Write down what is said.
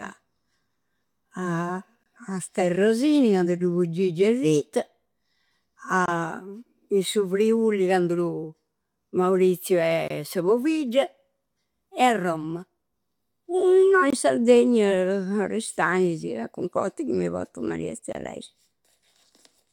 a as terra sinia de du fudi Gigi e Rita a. In su Friuli candu Mauriziu e sa pobidda e a Roma. Innoi in Sardegna a Aristaisi can cu otta mi porta Maria Teresa.